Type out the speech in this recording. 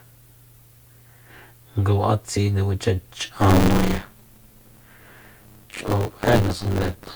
nga ba'a tsi nde kuacha ch'anmaya ch'o b'é ngasundée